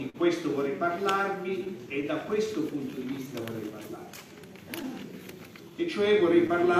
di questo vorrei parlarvi e da questo punto di vista vorrei parlarvi e cioè vorrei parlarvi